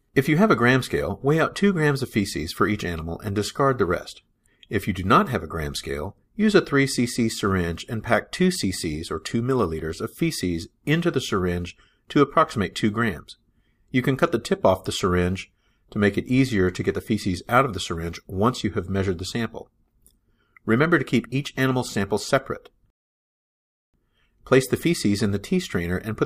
If you have a gram scale, weigh out 2 grams of feces for each animal and discard the rest. If you do not have a gram scale, use a 3 cc syringe and pack 2 cc's or 2 milliliters of feces into the syringe to approximate 2 grams. You can cut the tip off the syringe to make it easier to get the feces out of the syringe once you have measured the sample. Remember to keep each animal sample separate. Place the feces in the tea strainer and put